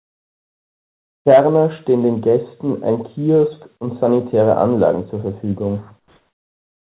Ferner stehen den Gästen ein Kiosk und sanitäre Anlagen zur Verfügung.